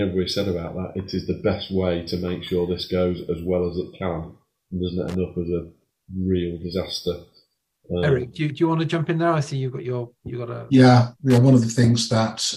everybody said about that. It is the best way to make sure this goes as well as it can, and doesn't end up as a real disaster. Um, Eric, do you, do you want to jump in there? I see you've got your you got a yeah yeah. One of the things that